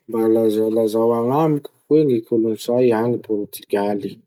Mba lazalazao agnamiko hoe ny kolotsay agny Portugaly?